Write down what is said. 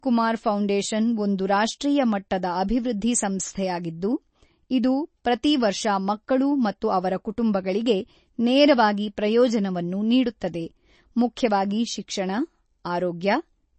Kumar foundation ಒಂದು ರಾಷ್ಟ್ರೀಯ ಮಟ್ಟದ ಅಭಿವೃದ್ಧಿ ಸಂಸ್ಥೆಯಾಗಿದ್ದು, ಇದು ಪ್ರತಿ ವರ್ಷ ಮಕ್ಕಳು ಮತ್ತು ಅವರ ಕುಟುಂಬಗಳಿಗೆ ನೇರವಾಗಿ ಪ್ರಯೋಜನವನ್ನು ನೀಡುತ್ತದೆ, ಮುಖ್ಯವಾಗಿ ಶಿಕ್ಷಣ, ಆರೋಗ್ಯ,